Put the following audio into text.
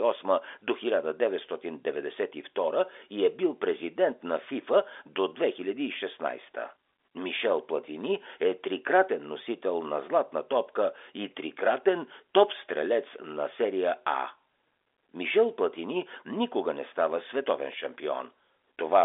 до 1992 и е бил президент на ФИФА до 2016. Мишел Платини е трикратен носител на златна топка и трикратен топ-стрелец на серия А. Мишел Платини никога не става световен шампион. Това